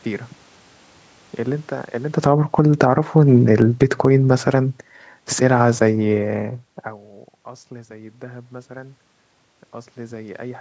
كتيرة اللي انت اللي انت تعتبر كل اللي تعرفه ان البيتكوين مثلا سلعة زي او اصل زي الذهب مثلا اصل زي اي